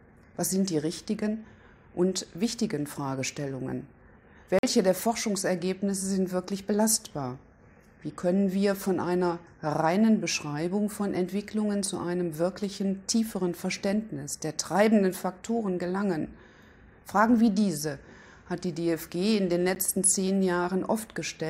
Was sind die richtigen und wichtigen Fragestellungen? Welche der Forschungsergebnisse sind wirklich belastbar? Wie können wir von einer reinen Beschreibung von Entwicklungen zu einem wirklichen tieferen Verständnis der treibenden Faktoren gelangen? Fragen wie diese hat die DFG in den letzten zehn Jahren oft gestellt